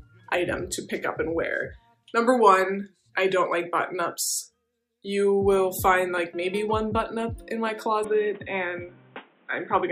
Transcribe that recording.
item to pick up and wear. Number one, I don't like button ups. You will find like maybe one button up in my closet and I'm probably